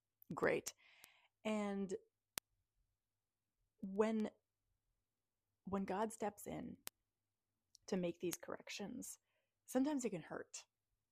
great. And when when God steps in to make these corrections, sometimes it can hurt